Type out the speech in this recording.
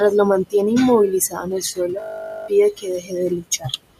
lo mantiene inmovilizado en el suelo, pide que deje de luchar.